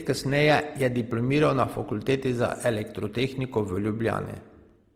kasneje je diplomiral na Fakulteti za elektrotehniko v Ljubljani.